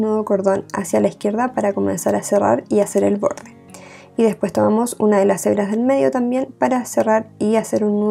nudo cordón hacia la izquierda para comenzar a cerrar y hacer el borde. Y después tomamos una de las hebras del medio también para cerrar y hacer un